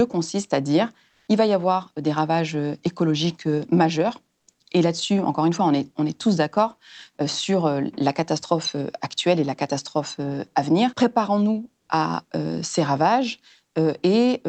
consiste à dire, il va y avoir des ravages écologiques majeurs, et là-dessus, encore une fois, on est, on est tous d'accord sur la catastrophe actuelle et la catastrophe à venir. Préparons-nous à euh, ces ravages euh, et